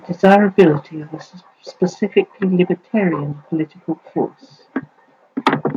the desirability of a specifically libertarian political force.